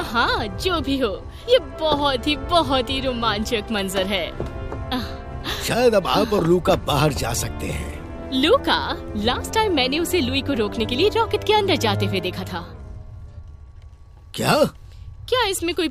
हाँ जो भी हो ये बहुत ही बहुत ही रोमांचक मंजर है शायद अब आप और लूका बाहर जा सकते हैं लूका लास्ट टाइम मैंने उसे लुई को रोकने के लिए रॉकेट के अंदर जाते हुए देखा था क्या क्या इसमें कोई